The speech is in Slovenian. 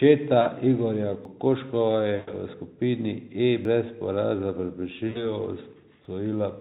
Četa Igorja Kokoškova je v skupini E brez poraza prepričljivo osvojila